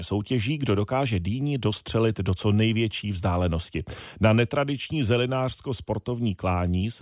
soutěží, kdo dokáže dýni dostřelit do co největší vzdálenosti. Na netradiční zelenářsko-sportovní klání se